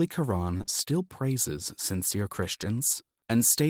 Quran, still praises sincere Christians and states